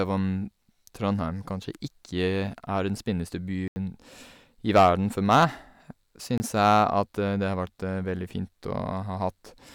om Trondheim kanskje ikke er den spenneste byen i verden for meg, syns jeg at det har vært veldig fint å ha hatt